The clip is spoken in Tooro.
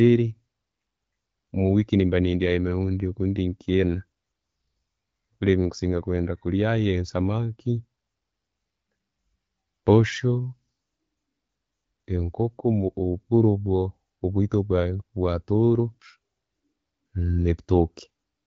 omuweeki nemba nendyayo emirundi nke ena. Ebyokulya byensinga kwenda kulyayo ensomaki, posho, enkooko buno obwaitu obwatooro, ne'bitooke.